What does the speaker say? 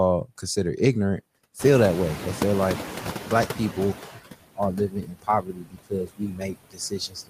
call consider ignorant, feel that way. They feel like black people are living in poverty because we make decisions to put us